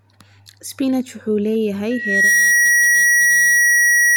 Spinach wuxuu leeyahay heerar nafaqo oo sarreeya.